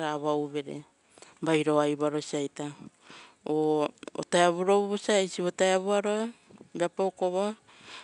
ra avauvere.